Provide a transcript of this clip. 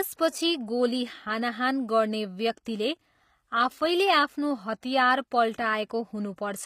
त्यसपछि गोली हानाहान गर्ने व्यक्तिले आफैले आफ्नो हतियार पल्टाएको हुनुपर्छ।